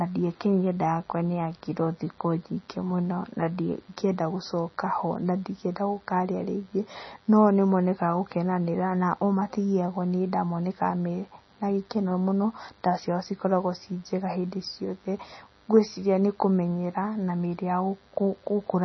na ndiakenire nda yakwa nĩyangiire thikũ nyingĩ mũno, na ndingĩenda gũcoka ho, na ndingĩenda gũkarĩa rĩngĩ. No o nĩmonekaga gũkenanĩra, na o matigiagwo nĩnda monekaga menagĩkeno mũno, nda ciao cikoragwo ciĩnjega mũno hĩndĩ ciothe. Ngwĩciria nĩ kũmenyera, na mĩĩrĩ yao gũkũra